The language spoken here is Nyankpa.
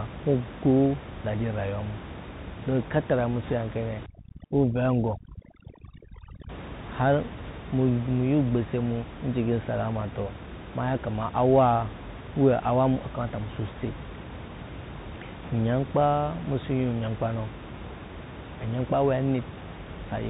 mu go dadi rayuwa mu don ekatara emu du ya enke ne o we ovɛ aŋgɔm har mu ya ogbose mu enciki salama tɔ ma ya kama awa owe a wa musu kamata musu set onyamkpa musu ya onyamkpa nɔ anyamkpa a we anit sa